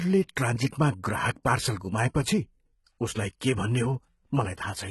ट्रान्जिटमा ग्राहक पार्सल गुमाएपछि उसलाई के भन्ने हो मलाई थाहा